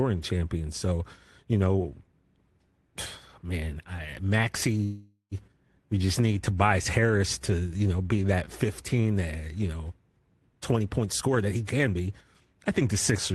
scoring champion. So, you know, man, I, Maxey, we just need Tobias Harris to you know be that 15 that you know 20 point scorer that he can be. I think the Sixers.